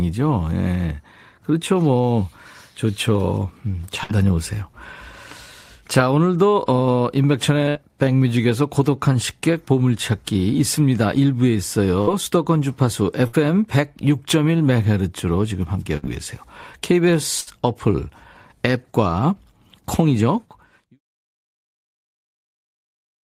예. 네. 그렇죠, 뭐 좋죠. 음, 잘 다녀오세요. 자, 오늘도 어 임백천의 백뮤직에서 고독한 식객 보물찾기 있습니다. 일부에 있어요. 수도권 주파수 FM 106.1MHz로 지금 함께하고 계세요. KBS 어플 앱과 콩이죠. 유튜브로도 인백션의 백뮤직 함께 하실 수